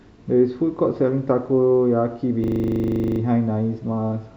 there is a food court selling Takoyaki behind Naima's